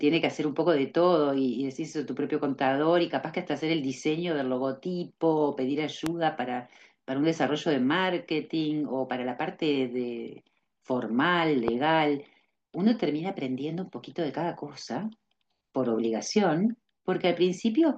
tiene que hacer un poco de todo, y, y decís tu propio contador, y capaz que hasta hacer el diseño del logotipo, pedir ayuda para, para un desarrollo de marketing o para la parte de formal, legal, uno termina aprendiendo un poquito de cada cosa por obligación, porque al principio,